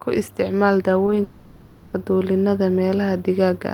Ku isticmaal dawooyinka dulinnada meelaha digaaga